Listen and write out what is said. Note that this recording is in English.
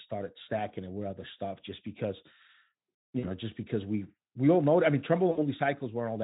started stacking it with other stuff just because, you know, just because we we all know. I mean, Tremble only cycles weren't all